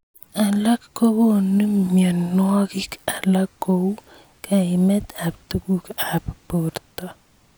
Alak kokonu mnyenwokik alak kou kaimet ab tukuk ab borto.